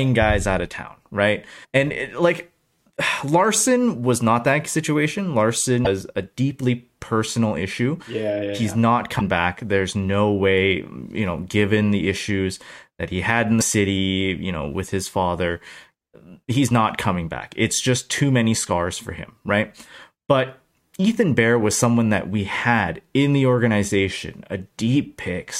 guys out of town, right? And it, like Larsson was not that situation. Larsson was a deeply personal issue. Yeah, yeah he's yeah. not coming back. There's no way, you know, given the issues that he had in the city, you know, with his father, he's not coming back. It's just too many scars for him, right? But Ethan Bear was someone that we had in the organization, a deep pick,